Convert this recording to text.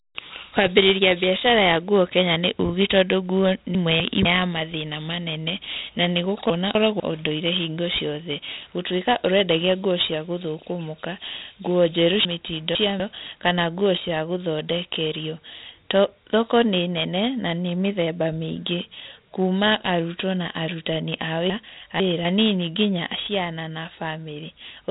Kwambĩrĩria mbiacara ya nguo Kenya nĩ ũgĩ, tondũ nguo nĩ imwe ya mathĩna manene, na nĩ gũkoragwo na ũndũire hĩngo ciothe. Gũtuĩka ũrĩendagia nguo cia gũthũkũmũka, nguo njerũ cia mĩtindo, kana nguo cia gũthondekerio. Thoko nĩ nene na nĩ mĩthemba mĩingĩ, kuma arutwo na arutani a wĩra, anini nginya ciana na bamĩrĩ.